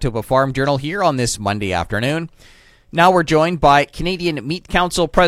Manitoba Farm Journal here on this Monday afternoon. Now we're joined by Canadian Meat Council